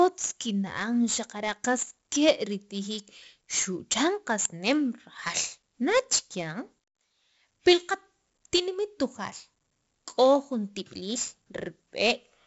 otz kinna'an xaqara' qas ke' ritijiik xu' chan qas nem rajal nachikyan pil qat qatinimit Tujaal k'o jun tib'iliil rib'e',